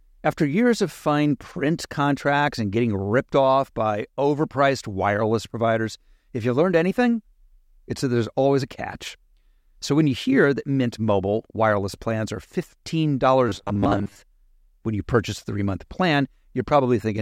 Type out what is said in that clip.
After years of fine print contracts and getting ripped off by overpriced wireless providers, if you learned anything, it's that there's always a catch. So when you hear that Mint Mobile wireless plans are $15 a month when you purchase a three month plan, you're probably thinking,